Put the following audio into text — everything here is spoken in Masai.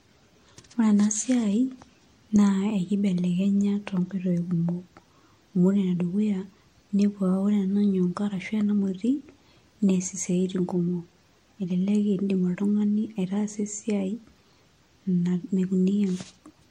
Ore enasiai nakeibelekenya tonkoitoi kumok, amu ore enedukuya inepu ake ore enanyonga ashu enamoti neas siatin kumok, elelek indim oltungani aitaasa esiai nai.